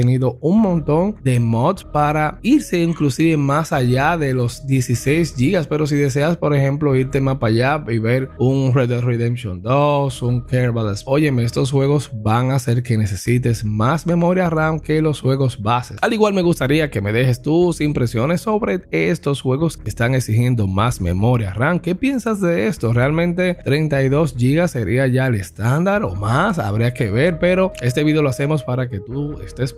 tenido un montón de mods para irse inclusive más allá de los 16 gigas, pero si deseas, por ejemplo, irte más para allá y ver un Red Dead Redemption 2, un Kerbal, oye estos juegos van a hacer que necesites más memoria RAM que los juegos bases. Al igual me gustaría que me dejes tus impresiones sobre estos juegos que están exigiendo más memoria RAM. ¿Qué piensas de esto? ¿Realmente 32 GB sería ya el estándar o más? Habría que ver, pero este video lo hacemos para que tú estés